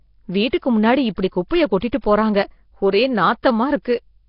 வீட்டுக்கு முன்னாடி இப்படி குப்பையை கொட்டிட்டு போறாங்க ஒரே நாத்தமா இருக்கு